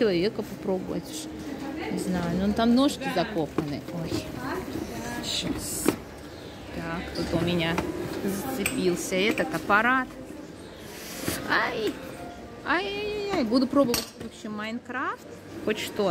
человека попробовать. Не знаю, но там ножки закопаны. Ой, сейчас. Так, тут у меня зацепился этот аппарат. Ай, ай-яй-яй. Буду пробовать, в общем, Майнкрафт. Хоть что-то.